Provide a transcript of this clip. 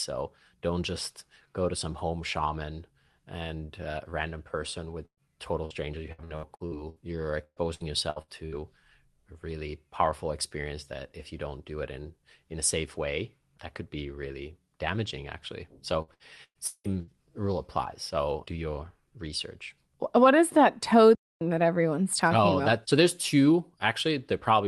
So don't just go to some home shaman and uh, random person with total strangers you have no clue. You're exposing yourself to a really powerful experience that if you don't do it in in a safe way, that could be really damaging actually. So same rule applies. So do your research. What is that toad thing that everyone's talking oh, about? That, so there's two. Actually, they're probably